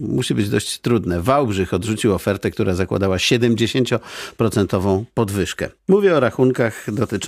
musi być dość trudne. Wałbrzych odrzucił ofertę, która zakładała 70% podwyżkę. Mówię o rachunkach dotyczących